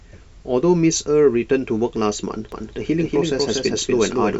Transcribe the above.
although miss er returned to work last month the healing process has been slow and